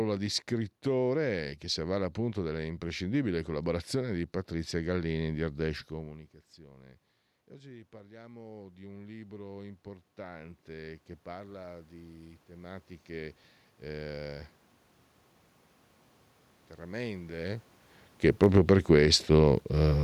di scrittore che si avvale appunto dell'imprescindibile collaborazione di Patrizia Gallini di Ardèche Comunicazione. E oggi parliamo di un libro importante che parla di tematiche eh, tremende, che proprio per questo eh,